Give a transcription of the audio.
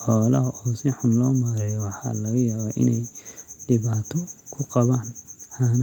Xoolaha oo si xun loo maareeyo waxaa laga yaabaa in ay dhibaato ku qabaan caanaha